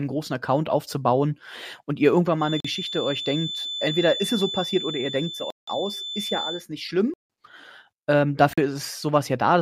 großen Account aufzubauen und ihr irgendwann mal eine Geschichte euch denkt, entweder ist es so passiert oder ihr denkt sie euch aus, ist ja alles nicht schlimm. Ähm, dafür ist sowas ja da,